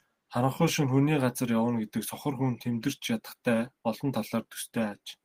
Харанхуй шөнө хүний газар явна гэдэг сохор хүн тэмтэрч ядахтай олон талаар төстэй аж.